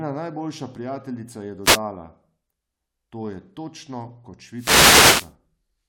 najboljša prijateljica je dodala: "To je točno kot švicarska ura.